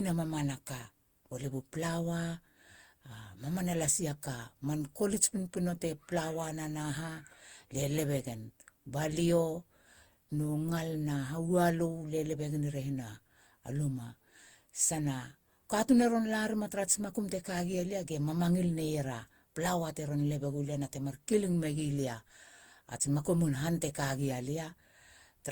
a mamanaka, go lebu plaua a mamana lasi a ka. Kolits pinopino te plauana na ha, lie lebe gen. Balio nu ngal na ualu alie lebe gen i rehina luma. Sana u katuun e ron lamma tara ats makum te ka gia lia, ge roron mamangil naier a man plaua tara ats makum te ka gia lia. Na te mar kiling menagi lia ats makumun han te ka gia lia.